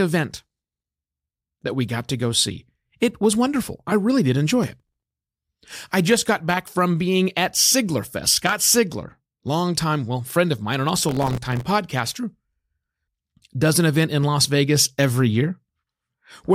event that we got to go see. It was wonderful. I really did enjoy it. I just got back from being at Sigler Fest. Scott Sigler, longtime, well, friend of mine and also longtime podcaster, does an event in Las Vegas every year